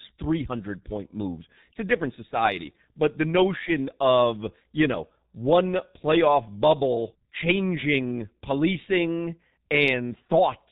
300 point moves. It's a different society. But the notion of, you know, one playoff bubble changing policing and thoughts